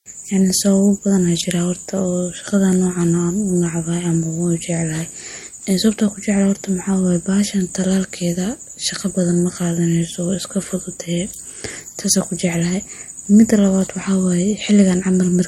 Yacni sababa badhan aa jiran oo shaqadan nocan ah an unebcahay ama an ujeclhy. Sababta ankujeclhy waxaa waye bahashan talalkedha shaqa badhan maqadaneyso way iskafududehe , tas ankujeclhy, mida lawad waxa waye waqtigan camal